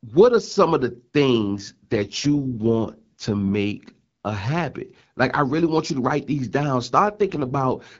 what are some of the things that you want to make a habit. Like I really want you to write these down. Start thinking about